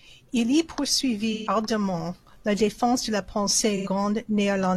Il y poursuivit ardemment la défense de la pensée grande-néerlandaise.